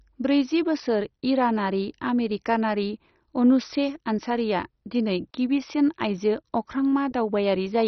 ब्रैजि बोसोर ईरानारि आमेरिकानारि अनुशेह आन्सारिआ दिनै गिबिसिन आइजो अख्रांमा दावबायारि